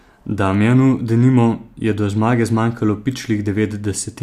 Damjanu, denimo, je do zmage zmanjkalo pičlih devet desetink.